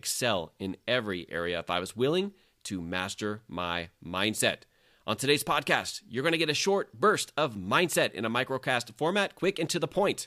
excel in every area if I was willing to master my mindset. On today's podcast, you're going to get a short burst of mindset in a microcast format, quick and to the point.